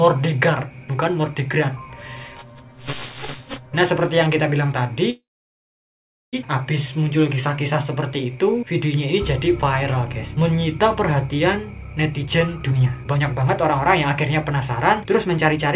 Mordegard, bukan Mordegrad. Nah seperti yang kita bilang tadi, habis muncul kisah-kisah seperti itu, videonya ini jadi viral guys. Menyita perhatian netizen dunia. Banyak banget orang-orang yang akhirnya penasaran terus mencari-cari